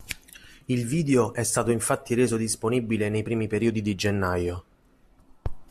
Il video è stato infatti reso disponibile nei primi periodi di gennaio.